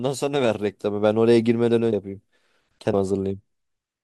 ondan sonra ver reklamı. Ben oraya girmeden önce yapayım. Kendimi hazırlayayım.